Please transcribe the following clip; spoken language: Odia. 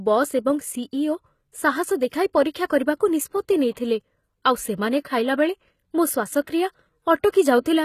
ବସ୍ ଏବଂ ସି.ଇ.ଓ. ସାହସ ଦେଖାଇ ପରୀକ୍ଷା କରିବାକୁ ନିଷ୍ପତ୍ତି ନେଇଥିଲେ। ଆଉ ସେମାନେ ଖାଇଲାବେଳେ ମୋ ଶ୍ଵାସକ୍ରିୟା ଅଟକି ଯାଉଥିଲା।